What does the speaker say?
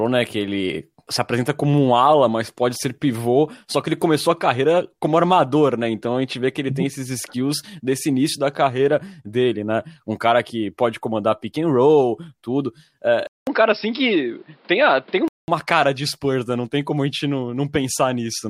né, que ele se apresenta como um ala, mas pode ser pivô. Só que ele começou a carreira como armador, né? Então a gente vê que ele tem uhum. esses skills desse início da carreira dele, né? Um cara que pode comandar pick and roll, tudo. É, é um cara assim que tem, a, tem uma cara de Spurs, né? Não tem como a gente não, não pensar nisso,